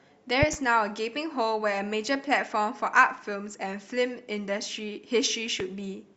there is now a gaping hole where a major platform for art films and history he should should be